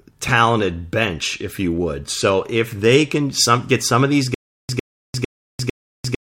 talented bench, if you would. So if they can some, get some of these stay